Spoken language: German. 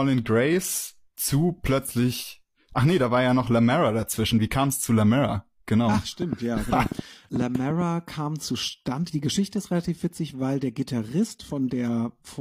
Fallen Grace zu plötzlich. Ach nee, da war ja noch Lamera dazwischen. Wie kam es zu Lamera? Genau. Ach, stimmt, ja, genau. Ah. Lamera kam zustande. Die Geschichte ist relativ witzig, weil der Gitarrist von der